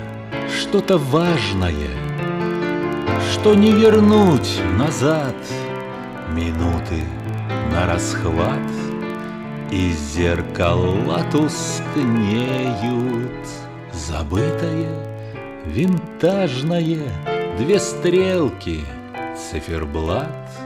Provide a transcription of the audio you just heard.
что-то важное, Что не вернуть назад Минуты на расхват И зеркала тускнеют Забытое, винтажное Две стрелки, циферблат